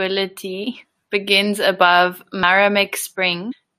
navigability begins above Maramec Spring,